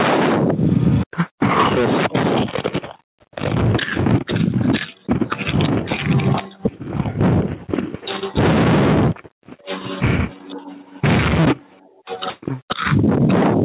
Crisp. Crisp.